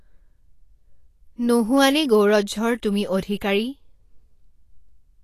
নোহোৱানে গৌৰঝৰ তুমি অধিকাৰী?